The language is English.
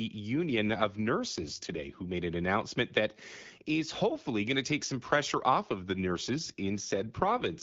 Union of Nurses today, who made an announcement that is hopefully going to take some pressure off of the nurses in said province